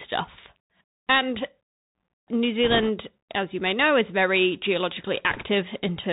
stuff. And New Zealand, as you may know, is very geologically active in